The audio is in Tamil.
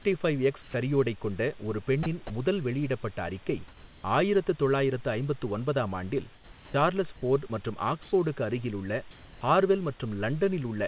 ஃபைவ் எக்ஸ் கரியோடைப் கொண்ட ஒரு பெண்ணின் முதல் வெளியிடப்பட்ட அறிக்கை ஆயிரத்து தொள்ளயிரத்து ஐம்பத்து ஒன்பதாம் ஆண்டில் சார்லஸ் ஃபோர்டு மற்றும் ஆக்ஸ்ஃபோர்டுக்கு அருகிலுள்ள ஹார்வெல் மற்றும் லண்டனில் உள்ள